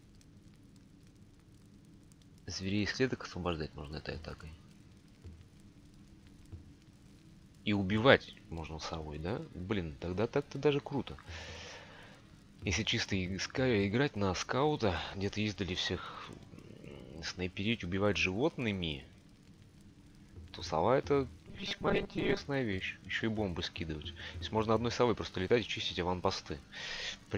Зверей и клеток освобождать можно этой атакой. И убивать можно совой, да? Блин, тогда так-то даже круто. Если чисто играть на скаута, где-то издали всех снайперить, убивать животными, то сова это весьма интересная вещь. Еще и бомбы скидывать. То есть можно одной совой просто летать и чистить аванпосты.